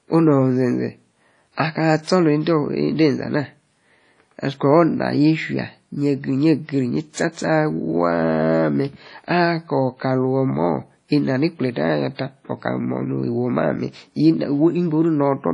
oh. ne-ze-zee. aka. achu ende-eze-zee ana. akor na-yefia. yie-greyi-sya. sta. waa mer. akor kali-womoh ina-ni-ikplede aya-ya. orr. ka woma-on amer. igboru ino-do-dor